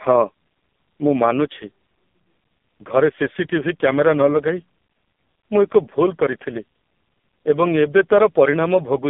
ହଁ, ମୁଁ ମାନୁଛି, ଘରେ ସି.ସି.ଟି.ଭି. କ୍ୟାମେରା ନ ଲଗାଇ ମୁଁ ଏକ ଭୁଲ୍ କରିଥିଲି, ଏବଂ ଏବେ ତା'ର ପରିଣାମ ଭୋଗୁଛି।